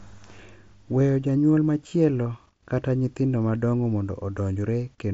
Weyo janyuol machielo kata kata nyithindo madongo mondo odonjre kendo